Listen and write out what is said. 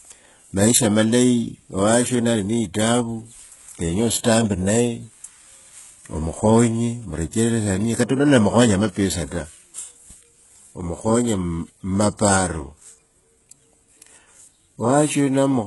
maisha malayi ovasho nali ne taavu kenya ostambe naye omukhonye murechelesia kata nolakhamukhonya mapesa ta omukhonye mmaparo. Owasho nom-